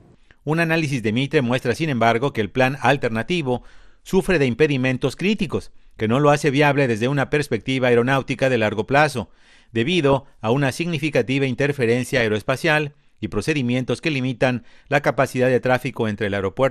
Un análisis de Mitre muestra, sin embargo, que el plan alternativo sufre de impedimentos críticos, que no lo hace viable desde una perspectiva aeronáutica de largo plazo, debido a una significativa interferencia aeroespacial y procedimientos que limitan la capacidad de tráfico entre el aeropuerto